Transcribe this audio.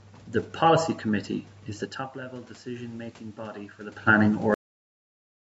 The "policy committee" is the top-level decision-making body for the planning